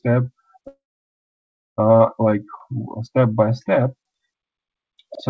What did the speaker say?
step uh, like step by step. So